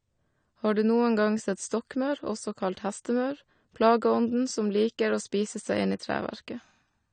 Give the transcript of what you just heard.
Har du noen gang sett stokkmaur, også kalt hestemaur, plageånden som liker å spise seg inn i treverket?